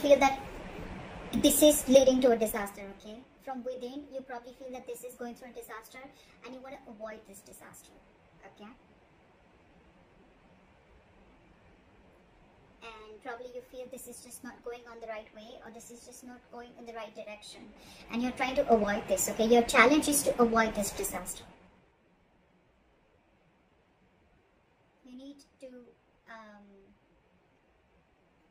feel that this is leading to a disaster, okay? From within, you probably feel that this is going through a disaster and you want to avoid this disaster, okay? and probably you feel this is just not going on the right way or this is just not going in the right direction and you're trying to avoid this okay your challenge is to avoid this disaster you need to um,